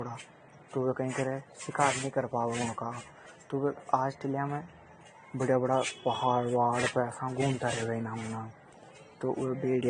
में जंगल में घूमता